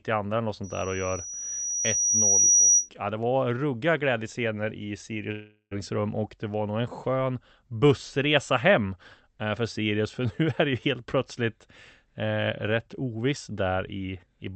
92 eller något sånt där och gör 1-0 och ja, det var rugga glädjescener i Sirius omklädningsrum och det var nog en skön bussresa hem eh, för Sirius för nu är det ju helt plötsligt Eh, rätt oviss där i, i